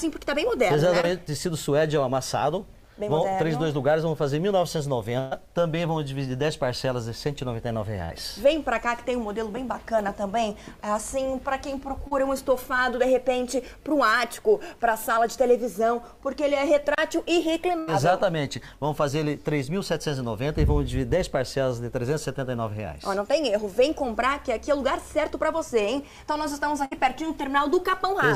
assim, porque tá bem moderno, né? Exatamente, né? tecido suede é amassado. Bem vão, Três, dois lugares, vamos fazer 1990. Também vamos dividir 10 parcelas de 199 reais. Vem pra cá que tem um modelo bem bacana também. É assim, para quem procura um estofado, de repente, pro ático, pra sala de televisão, porque ele é retrátil e reclinável. Exatamente. Vamos fazer ele 3.790 e vamos dividir 10 parcelas de 379 reais. Ó, não tem erro. Vem comprar que aqui é o lugar certo para você, hein? Então nós estamos aqui pertinho do terminal do Capão Raso.